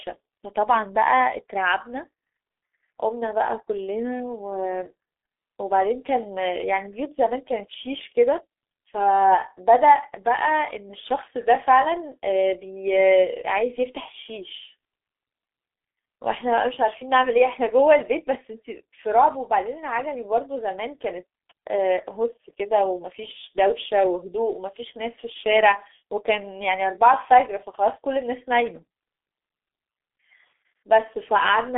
فطبعا بقى اترعبنا قمنا بقى كلنا وبعدين كان يعني بيوت زمان كانت شيش كده فبدأ بقى ان الشخص ده فعلا آه، بي آه، عايز يفتح الشيش واحنا بقى مش عارفين نعمل ايه احنا جوه البيت بس انت في رعب وبعدين العجمي برضو زمان كانت آه، هس كده ومفيش دوشة وهدوء ومفيش ناس في الشارع وكان يعني أربعة الفجر فخلاص كل الناس نايمة بس فقعدنا